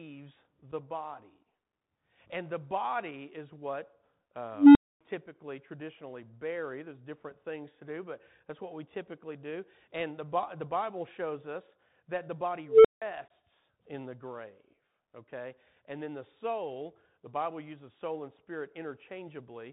the body. And the body is what uh, typically traditionally bury. There's different things to do, but that's what we typically do. And the, the Bible shows us that the body rests in the grave, okay? And then the soul, the Bible uses soul and spirit interchangeably.